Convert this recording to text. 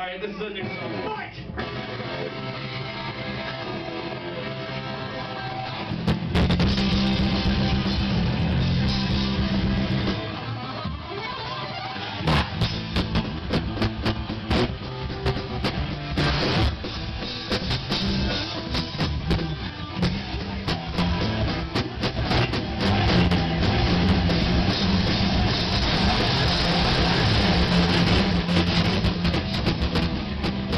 right, this is a new song.